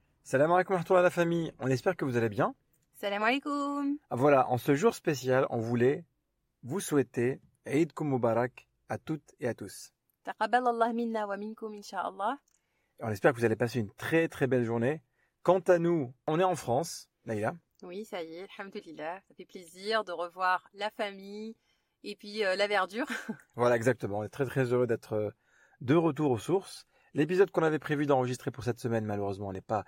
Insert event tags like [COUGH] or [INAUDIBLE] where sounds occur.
Salam alaikum à la famille, on espère que vous allez bien. Salam alaikum. Ah, voilà, en ce jour spécial, on voulait vous souhaiter Eid Mubarak à toutes et à tous. minna wa minkum insha'Allah. On espère que vous allez passer une très très belle journée. Quant à nous, on est en France, Laïla. Oui, ça y est, alhamdoulilah. Ça fait plaisir de revoir la famille et puis euh, la verdure. [LAUGHS] voilà, exactement. On est très très heureux d'être euh, de retour aux sources. L'épisode qu'on avait prévu d'enregistrer pour cette semaine, malheureusement, n'est pas